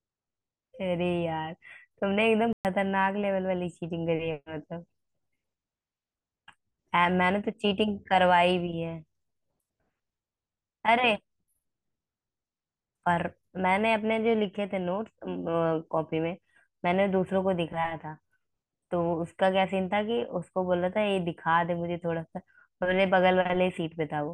अरे यार तुमने एकदम खतरनाक लेवल वाली चीटिंग करी है मतलब आ, मैंने तो चीटिंग करवाई भी है अरे पर मैंने अपने जो लिखे थे नोट्स कॉपी में मैंने दूसरों को दिखाया था तो उसका क्या सीन था कि उसको बोला था ये दिखा दे मुझे थोड़ा सा तो मेरे बगल वाले सीट पे था वो